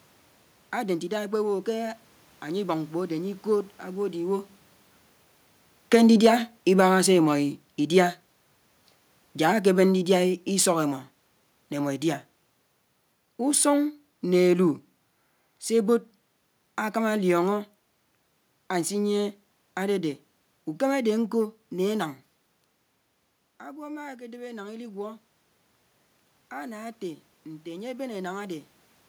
ádé ntidá ékpèwò kéé ányibén mkpò adé ányí kòd ágwòdé íwò kéñdicliá ibáhá sé émó idiá, ják ákébén ñdichia isok émó ná émó ídíá, ùsùn né élù sé ébòd ákámá álioñó ánsiyie, ádédé, ùkém ádé nkò né énáñ. Ágwò ámá kédeb énáñ íligwó, ánáté ñtéyé ábén énáñ ádé.